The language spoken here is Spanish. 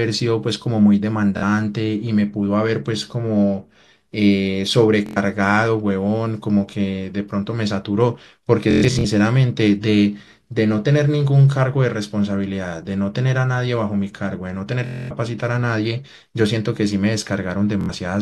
sido pues como muy demandante y me pudo haber pues como... eh, sobrecargado, huevón, como que de pronto me saturó, porque es que sinceramente de, de no tener ningún cargo de responsabilidad, de no tener a nadie bajo mi cargo, de no tener capacitar a nadie, yo siento que sí me descargaron demasiadas